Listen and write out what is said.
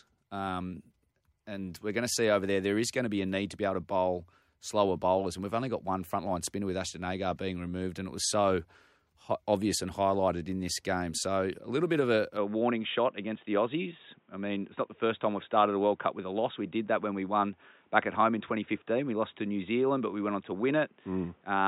Um, and we're going to see over there, there is going to be a need to be able to bowl slower bowlers. And we've only got one frontline spinner with Ashton Agar being removed. And it was so obvious and highlighted in this game. So a little bit of a, a, warning shot against the Aussies. I mean, it's not the first time we've started a World Cup with a loss. We did that when we won back at home in 2015. We lost to New Zealand, but we went on to win it. Mm. Um,